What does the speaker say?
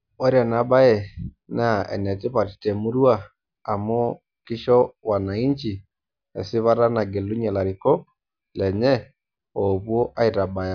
Ore ena bae naa enetipat te murua amu keisho wananchi esipata nagelunye ilarikok lenye oowuo aitabaya